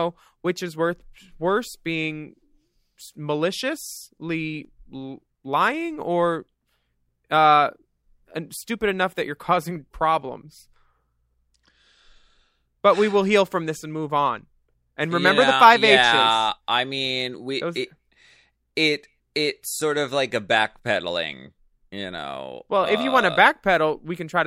which is worth worse being maliciously lying or uh, stupid enough that you're causing problems. But we will heal from this and move on. And remember yeah, the five H's. Yeah, I mean, we Those... it, it it's sort of like a backpedaling, you know. Well, if you want to uh, backpedal, we can try to